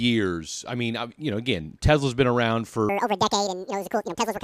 years, I mean, I, you know, again, Tesla's been around for over a decade, and you know, it was a cool, you know, Teslas were kind